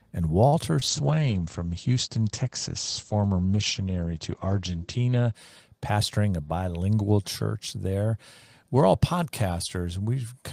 and Walter Swaim from Houston, Texas, former missionary to Argentina, pastoring a bilingual church there. We're all podcasters. We've